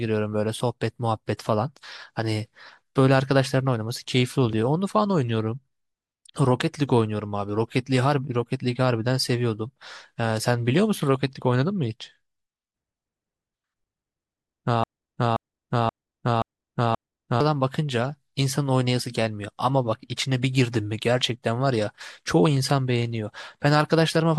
giriyorum böyle sohbet muhabbet falan. Hani böyle arkadaşların oynaması keyifli oluyor. Onu falan oynuyorum. Rocket League oynuyorum abi. Rocket League harbi, Rocket League harbiden seviyordum. Ee, sen biliyor musun Rocket League oynadın mı hiç? Ha, dışarıdan bakınca insanın oynayası gelmiyor. Ama bak içine bir girdin mi gerçekten var ya çoğu insan beğeniyor. Ben arkadaşlarıma